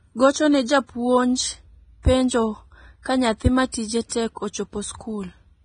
Gocho ne japuonj penjo ka nyathi matije tek ochopo skul